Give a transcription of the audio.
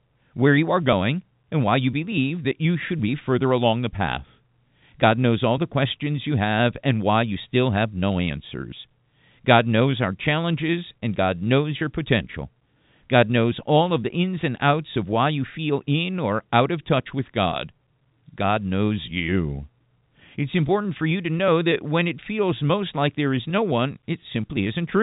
where you are going, and why you believe that you should be further along the path. God knows all the questions you have and why you still have no answers. God knows our challenges and God knows your potential. God knows all of the ins and outs of why you feel in or out of touch with God. God knows you. It's important for you to know that when it feels most like there is no one, it simply isn't